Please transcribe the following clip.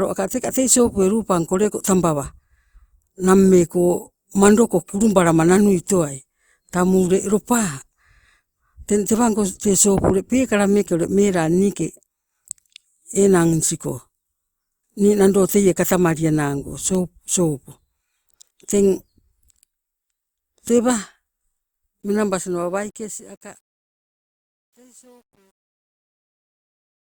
aka teka tei sopue lupangko tambawa nammeeko mandoko kulubalama nanui towai tamu ule lopa. Teng tewango tee sopu ule peekala meeke melang niike enang nisigo, nii nando teie katamalianago sopu sopu teng tewa menabas nawa waikes aka tei sopue luupuko tamba